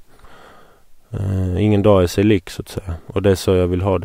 Ingen dag er seg lik, så å si, og det er så jeg vil ha det.